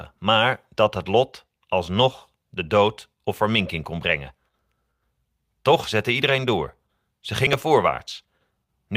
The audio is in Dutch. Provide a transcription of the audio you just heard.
maar dat het lot alsnog de dood of verminking kon brengen. Toch zette iedereen door. Ze gingen voorwaarts.